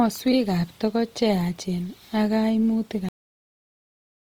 Komoswek ab togoch cheyaach ak kaimutik